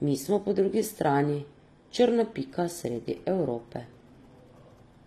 Mi smo, po drugi strani, črna pika sredi Evrope.